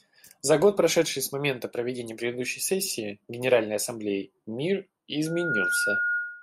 За год, прошедший с момента проведения предыдущей сессии Генеральной Ассамблеи, мир изменился.